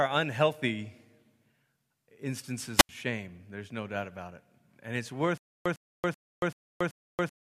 are unhealthy instances shame, there's no doubt about it. And it's worth